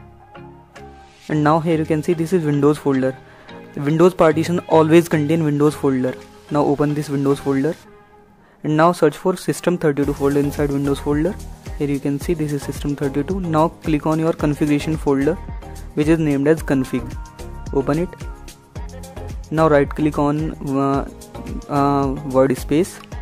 and now here you can see this is windows folder windows partition always contain windows folder now open this windows folder and now search for system32 folder inside windows folder here you can see this is system32 now click on your configuration folder which is named as config open it now right click on uh, uh, word space